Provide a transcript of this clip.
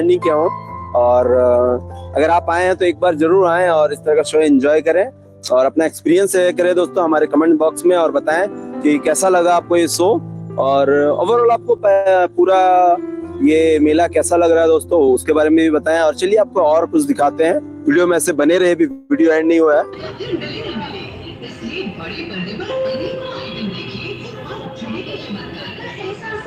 नहीं किया हूँ और अगर आप आए हैं तो एक बार जरूर आए और इस तरह का शो इन्जॉय करें और अपना एक्सपीरियंस शेयर करें दोस्तों हमारे कमेंट बॉक्स में और बताएं कि कैसा लगा आपको ये शो और ओवरऑल आपको पूरा ये मेला कैसा लग रहा है दोस्तों उसके बारे में भी बताएं और चलिए आपको और कुछ दिखाते हैं वीडियो में ऐसे बने रहे भी वीडियो एंड नहीं हुआ है